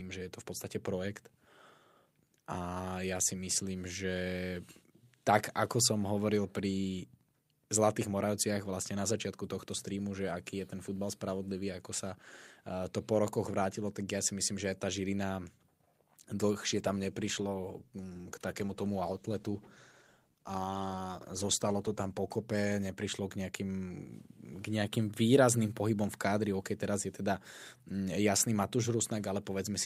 tým, že je to v podstate projekt. A ja si myslím, že tak ako som hovoril pri Zlatých Moravciach vlastne na začiatku tohto streamu, že aký je ten futbal spravodlivý, ako sa e, to po rokoch vrátilo, tak ja si myslím, že aj tá Žilina dlhšie tam neprišlo mm, k takému tomu outletu, a zostalo to tam pokope, neprišlo k nejakým, k nejakým výrazným pohybom v kádri. OK, teraz je teda mm, jasný Matúš Rusnak, ale povedzme si,